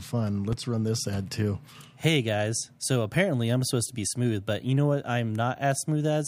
fun, let's run this ad too. Hey guys, so apparently I'm supposed to be smooth, but you know what? I'm not as smooth as